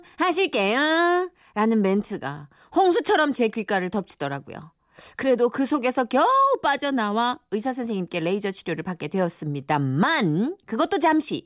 하실게요 라는 멘트가 홍수처럼 제 귓가를 덮치더라고요. 그래도 그 속에서 겨우 빠져나와 의사선생님께 레이저 치료를 받게 되었습니다만 그것도 잠시